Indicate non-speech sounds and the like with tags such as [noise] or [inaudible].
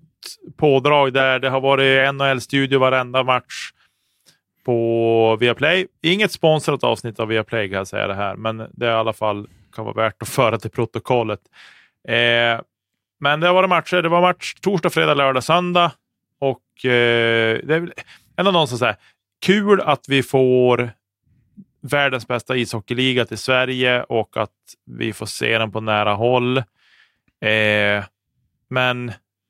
pådrag där. Det har varit NHL-studio varenda match på Viaplay. Inget sponsrat avsnitt av Viaplay kan jag säga det här, men det är i alla fall kan vara värt att [laughs] föra till protokollet. Eh, men det har varit matcher. Det var match torsdag, fredag, lördag, söndag. Och eh, det är väl ändå någon som säger kul att vi får världens bästa ishockeyliga till Sverige och att vi får se den på nära håll. Eh, men